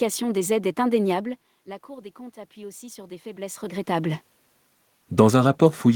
des aides est indéniable, la Cour des comptes appuie aussi sur des faiblesses regrettables. Dans un rapport fouillé